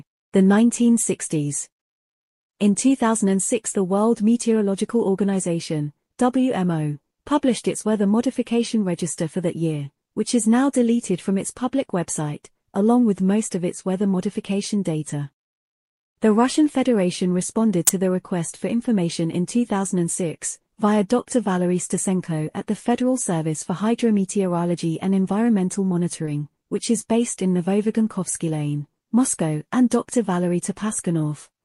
The 1960s. In 2006 the World Meteorological Organization, WMO, published its weather modification register for that year, which is now deleted from its public website, along with most of its weather modification data. The Russian Federation responded to the request for information in 2006 via Dr. Valery Stasenko at the Federal Service for Hydrometeorology and Environmental Monitoring, which is based in Novovagankovsky Lane, Moscow, and Dr. Valery Tapaskhanov,